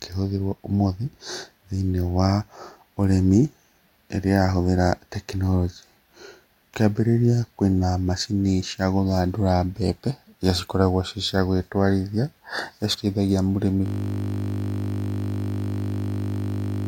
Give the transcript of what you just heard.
ĩkĩhũthĩrwo ũmũthĩ thĩinĩ wa ũrĩmi rĩrĩa yahũthĩra tekinoronjĩ. Kĩambĩrĩria kwĩna macini cia gũthandũra mbembe iria cikoragwo ciĩ cia gũĩtwarithia, iria citeithagia mũrĩmi